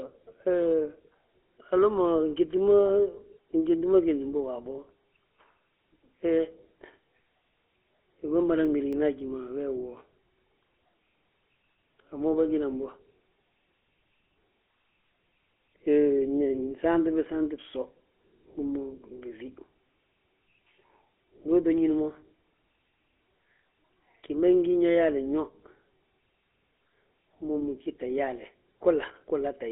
hala ma ginjeti ma ugédni bo waabo, hee wi ma mada wéligina haji ma wee go: A mo bâgi nan bo, he ñe nsaanti be bsaanti bso, ngi mo, ngi blúŧi. Ndu uto ñín mo, giman ngi nyo yaali nyo, momu gii tta yaale, golla, golla tta